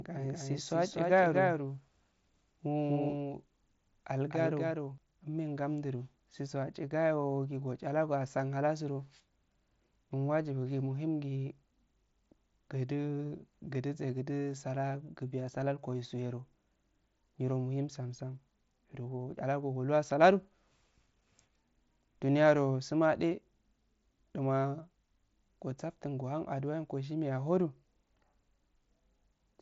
Intsasigashira alugaro, mulmche gamdu da ro inkasigashiro gogi shasaragi halasu so wajibu si muhigi gudse gudu sala kaisu niro muhim samsam nguduro sharagoh duniya ro gumadu go sattun ohun auwa ye go shime ahodu